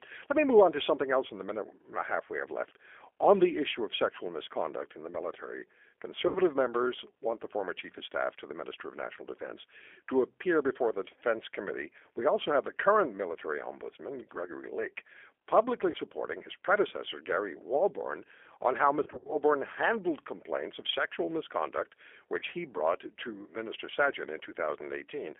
Let me move on to something else in the minute and a half we have left. On the issue of sexual misconduct in the military, Conservative members want the former Chief of Staff to the Minister of National Defense to appear before the Defense Committee. We also have the current military ombudsman, Gregory Lake, publicly supporting his predecessor, Gary Walbourne, on how Mr. Walbourne handled complaints of sexual misconduct, which he brought to Minister Sajjan in 2018.